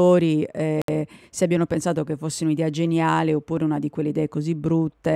eh, se abbiano pensato che fosse un'idea geniale oppure una di quelle idee così brutte